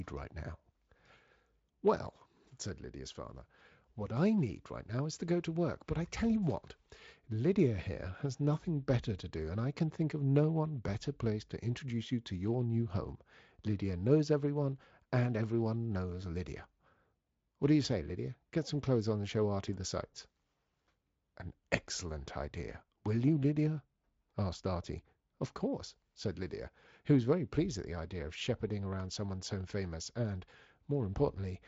right now. Well, said Lydia's father, what I need right now is to go to work, but I tell you what, Lydia here has nothing better to do, and I can think of no one better placed to introduce you to your new home. Lydia knows everyone, and everyone knows Lydia. What do you say, Lydia? Get some clothes on and show Artie the sights. An excellent idea. Will you, Lydia? asked Artie, of course, said Lydia, who was very pleased at the idea of shepherding around someone so famous and, more importantly,